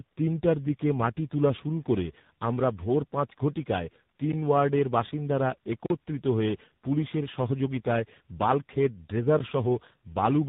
তিনটার দিকে মাটি তুলা শুরু করে আমরা ভোর পাঁচ ঘটিকায় তিন ওয়ার্ডের বাসিন্দারা একত্রিত হয়ে পুলিশের সহযোগিতায় বাল্কহেড ড্রেজারসহ বালু